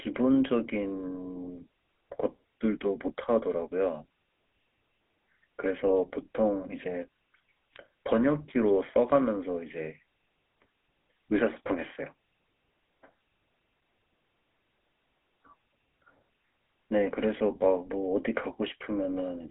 기본적인 것들도 못하더라고요. 그래서 보통 이제 번역기로 써가면서 이제 의사소통했어요. 네, 그래서 막 뭐 어디 가고 싶으면은